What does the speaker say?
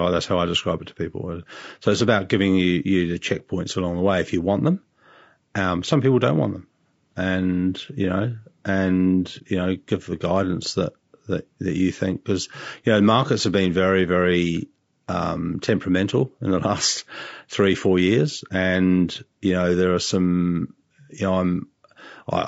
I, that's how I describe it to people. So it's about giving you, you the checkpoints along the way if you want them. Um, some people don't want them, and you know, and you know, give the guidance that that, that you think because you know markets have been very very um, temperamental in the last three four years, and you know there are some you know I'm I,